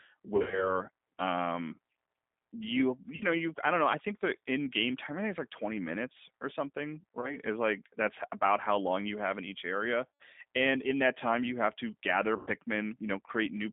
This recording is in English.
where um, you you know you i don't know i think the in game time i think it's like 20 minutes or something right is like that's about how long you have in each area and in that time you have to gather pikmin you know create new